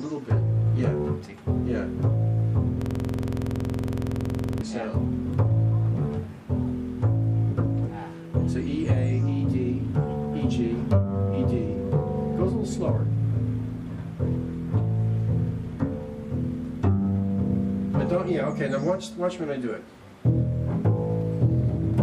little bit. Yeah. Yeah. of sound. So E A E D E G E D goes a little slower. But don't yeah okay now watch watch when I do it.